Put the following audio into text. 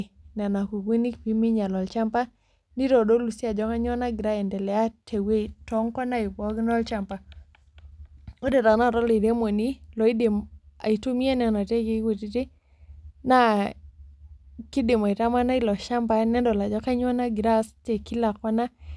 nena kukunik peyie minyal olchamba nitodolu sii ajo kainyioo naigira aitelea too konai pooki olchamba ore tenakata olairemoni loidim aitumia nena tenkei kutiti naa kidim aitamana ilo shamba nedol ajo kainyioo ass te kila kona